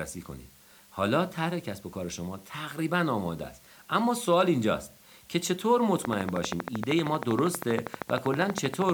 کنید حالا طرح کسب و کار شما تقریبا آماده است اما سوال اینجاست که چطور مطمئن باشیم ایده ما درسته و کلا چطور